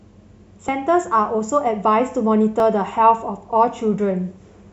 centres are also advised to monitor the health of all children